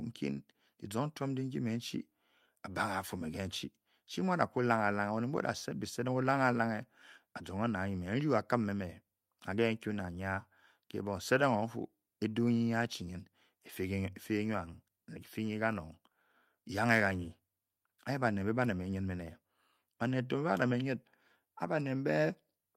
afu. wee n'chii ajong baned amibe omibe ke-ba'-me nyn. chii nki a-da-ku sed bésedeng. a lange-ala-nge azong baned anyi a-nyn-me-me na ki nku wangunga?kebong nsedeng ofuu eduu nyi achii efu euou yange ka-nyi anyi baned nbē ba. da me yin baned to mbe ba-da